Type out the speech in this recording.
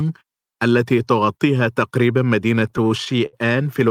التي تغطيها تقريبا مدينة شي آن في